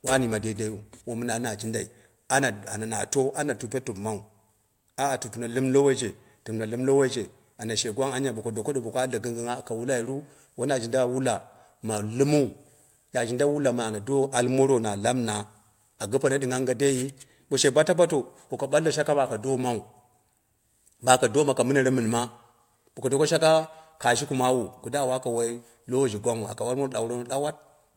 Wami yima daidiu, wommana jinda anya na to ane tupetupimau, a tukɨno lɨm lowoi je chinno lɨm lowoii je she gwang anya bo ku ɗo ko aldi gɨnggɨngngha aka wula i ru? Wuna jinda wula ma lɨmma na jinda wula mɨ ana do almoro na lamɨna, a gɨpene, ɗinga ɗingadai? Bo she batobato boko ɓaldo shaka mɨ aka domau, bo aka doama a mine re mɨnma, boko doko shaka ka shukaa mawuu kɨda waka wai lowo ji gwangnghu aka wamono ɗaurɨ moro ɗawat